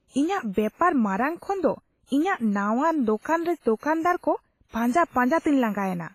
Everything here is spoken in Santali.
ᱤᱧᱟᱹᱜ ᱵᱮᱯᱟᱨ ᱢᱟᱨᱟᱝ ᱠᱷᱚᱱᱫᱚ ᱤᱧᱟᱹᱜ ᱱᱟᱶᱟ ᱫᱳᱠᱟᱱᱨᱮ ᱫᱳᱠᱟᱱᱫᱟᱨ ᱠᱚ ᱯᱟᱸᱡᱟ ᱯᱟᱸᱡᱟᱛᱮᱧ ᱞᱟᱸᱜᱟ ᱮᱱᱟ ᱾